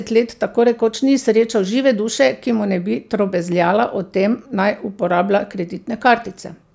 let tako rekoč ni srečal žive duše, ki mu ne bi trobezljala o tem, naj uporablja kreditne kartice.